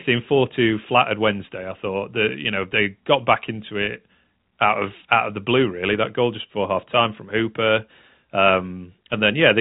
anything, four two flattered Wednesday. I thought that you know they got back into it out of out of the blue. Really, that goal just before half time from Hooper, um, and then yeah, they